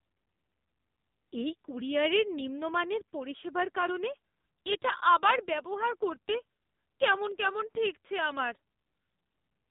এই ক্যুরিয়রের নিম্নমানের পরিষেবার কারণে এটা আবার ব্যবহার করতে কেমন কেমন ঠেকছে আমার।